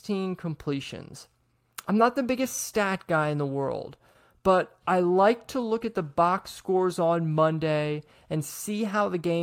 completions. I'm not the biggest stat guy in the world, but I like to look at the box scores on Monday and see how the game